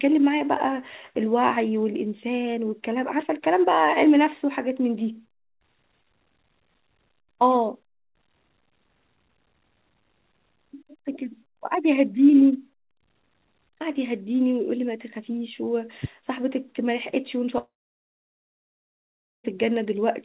يتكلم معايا بقى الوعي والإنسان والكلام عارفة الكلام بقى علم نفس وحاجات من دي اه كده وقعد يهديني قعد يهديني ويقول لي ما تخافيش وصاحبتك ما لحقتش وان شاء في الجنه دلوقتي